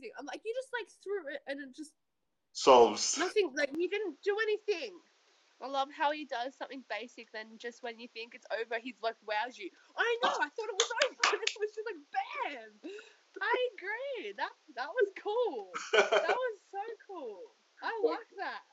I'm like you just like threw it and it just solves nothing. Like you didn't do anything. I love how he does something basic, then just when you think it's over, he's like wows you. I know, I thought it was over, and it was just like bam. I agree. That that was cool. that was so cool. I like that.